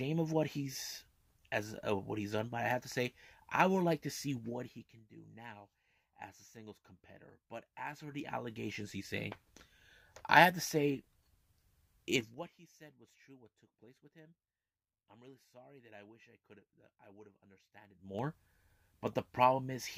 shame of what he's as of what he's done. But I have to say, I would like to see what he can do now as a singles competitor. But as for the allegations he's saying, I have to say, if what he said was true, what took place with him, I'm really sorry that I wish I could I would have understood it more. But the problem is he